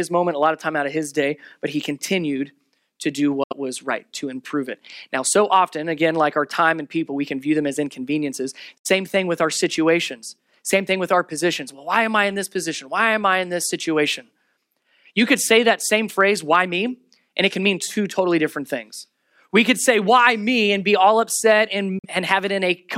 his moment, a lot of time out of his day, but he continued to do what was right, to improve it. Now, so often, again, like our time and people, we can view them as inconveniences. Same thing with our situations. Same thing with our positions. Well, why am I in this position? Why am I in this situation? You could say that same phrase, why me, and it can mean two totally different things. We could say, why me, and be all upset and, and have it in a